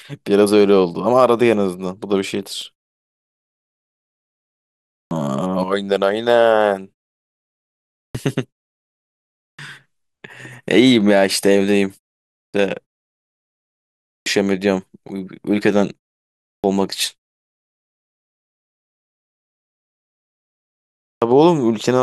Biraz öyle oldu ama aradı en azından. Bu da bir şeydir. Aa, aynen aynen. E, İyiyim ya işte evdeyim. İşte çalışıyorum ediyorum. Ül- Ülkeden defolmak için. tabi oğlum ülkenin